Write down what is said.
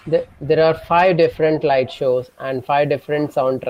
There are five different lightshows and five different soundtracks,